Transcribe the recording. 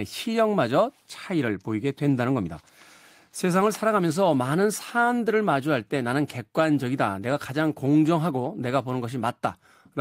시력마저 차이를 보이게 된다는 겁니다. 세상을 살아가면서 많은 사안들을 마주할 때 나는 객관적이다. 내가 가장 공정하고 내가 보는 것이 맞다.